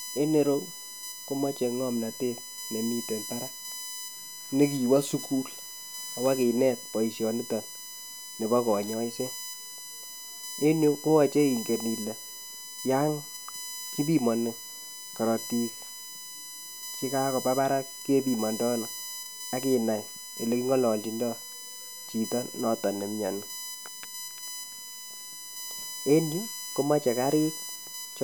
En ireyu komoche ng'omnotet nemiten parak nekiwo sukul awakinet boisionito nepo konyoiset. En yu koyoche ingen ile yon kipimoni korotik chekakopa parak kepimondo ano, akinai oleking'ololchindo chito noto nemiani, en yu komoche karik